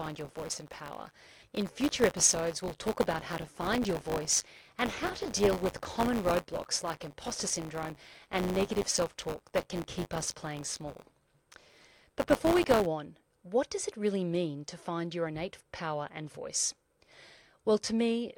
find your voice and power. In future episodes, we'll talk about how to find your voice and how to deal with common roadblocks like imposter syndrome and negative self talk that can keep us playing small. But before we go on, what does it really mean to find your innate power and voice? Well, to me,